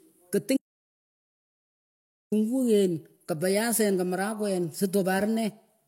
keting kitunguyen kah pyasen kah marahkwen sitoh pah arneh